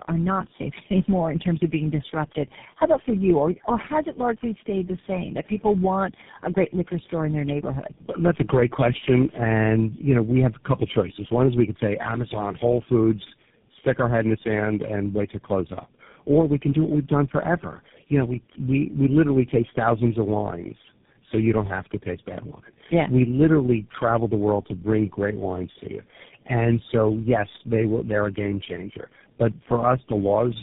are not safe anymore in terms of being disrupted. How about for you, or, or has it largely stayed the same that people want a great liquor store in their neighborhood? Well, that's a great question. And, you know, we have a couple choices. One is we could say Amazon, Whole Foods, stick our head in the sand and wait to close up. Or we can do what we've done forever. You know, we we we literally taste thousands of wines so you don't have to taste bad wine. Yeah. We literally travel the world to bring great wines to you. And so yes, they will they're a game changer. But for us the laws